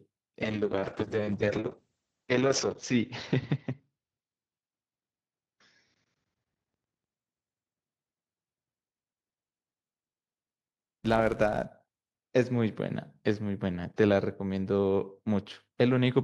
en lugar pues de venderlo, el oso, sí, La verdad, es muy buena, es muy buena, te la recomiendo mucho. El único